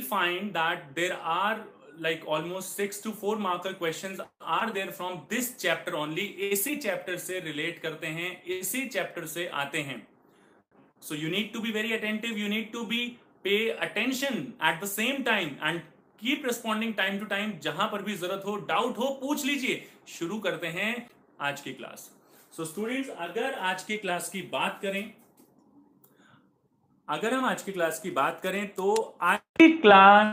find that there are like almost six to four marker questions are there from this chapter only इसी chapter से relate करते हैं इसी chapter से आते हैं so you need to be very attentive you need to be pay attention at the same time and keep responding time to time जहां पर भी जरूरत हो doubt हो पूछ लीजिए शुरू करते हैं आज की class so, students अगर आज की class की बात करें अगर हम आज की क्लास की बात करें तो आज की क्लास